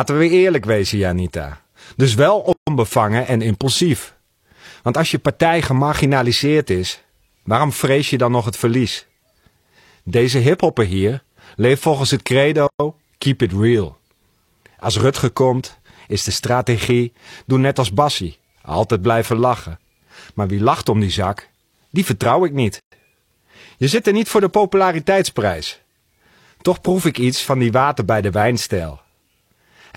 we eerlijk wezen, Janita. Dus wel onbevangen en impulsief. Want als je partij gemarginaliseerd is, waarom vrees je dan nog het verlies? Deze hiphopper hier leeft volgens het credo Keep it real. Als Rutge komt, is de strategie doe net als Bassie, altijd blijven lachen. Maar wie lacht om die zak, die vertrouw ik niet. Je zit er niet voor de populariteitsprijs. Toch proef ik iets van die water bij de wijnstijl.